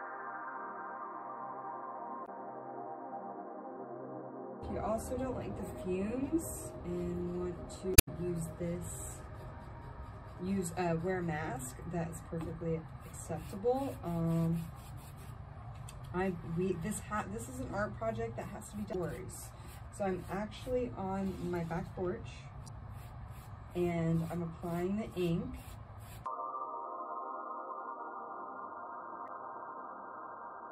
also don't like the fumes and want use this, use, uh, wear mask, that's perfectly acceptable. Um, I, we, this hat, this is an art project that has to be done outdoors. So I'm actually on my back porch and I'm applying the ink